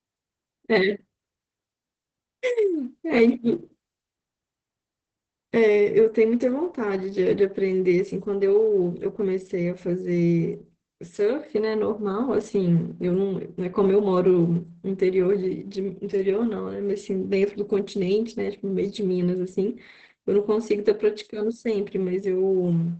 É, é, É, eu tenho muita vontade de, de aprender, assim, quando eu, eu comecei a fazer surf, né, normal, assim, eu não, né, como eu moro no interior de, de, interior não, né, mas assim, dentro do continente, né, tipo, no meio de Minas, assim, eu não consigo estar praticando sempre, mas eu,